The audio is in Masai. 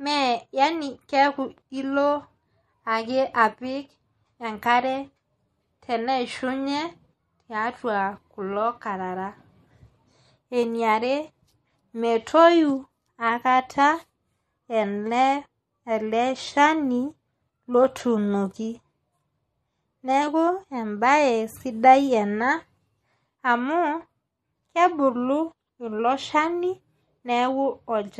mme yaani keeku ilo ake apik enkare teneishunye tiatua kulo kararai. eniare metoyu aikata ele Shani lotuunoki. neekj ebae sidai ena amu kebulu ilo Shani neeku